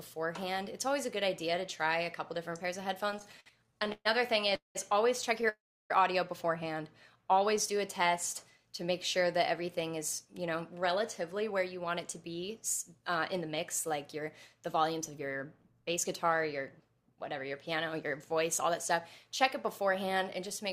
beforehand, it's always a good idea to try a couple different pairs of headphones. Another thing is always check your audio beforehand. Always do a test to make sure that everything is, you know, relatively where you want it to be uh, in the mix, like your the volumes of your bass guitar, your whatever your piano, your voice, all that stuff. Check it beforehand and just make